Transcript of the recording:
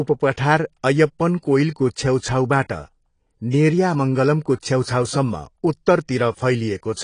उपपठार अय्यप्पनकोइलको छेउछाउबाट नेरियामङ्गलमको छेउछाउसम्म उत्तरतिर फैलिएको